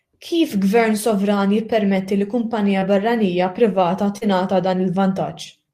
Kif Gvern sovran jippermetti li kumpanija barranija privata tingħata dan il-vantaġġ?